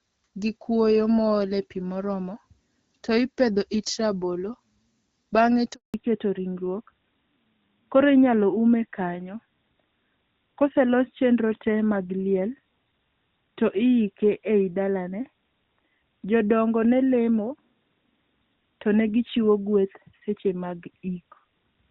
gi kuoyo moole pi moromo to ipedho it rabolo, bang'e iketo ringruok, koro inyalo ume kanyo. Koselos chenro tee mag liel to iike e i dalane. Jodongo ne lemo to ne gichiwo gweth seche mag ik.